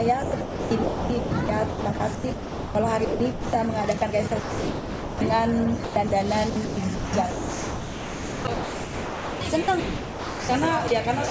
saya seperti ini jadi ya terima kasih kalau hari ini bisa mengadakan resepsi dengan dandanan Jawa seneng karena ya karena